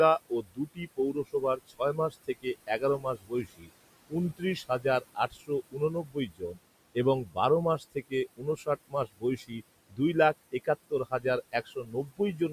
ও দু’টি পৌরসভার ছয় মাস থেকে এগারো মাস বয়সী ঊনত্রিশ হাজার আটশো ঊননব্বই জন এবং বারো মাস থেকে ঊনষাট মাস বয়সী দুই লাখ একাত্তর হাজার একশো নব্বই জন